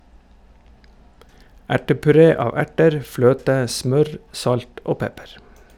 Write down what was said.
Ertepuré av erter, fløte, smør, salt og pepper.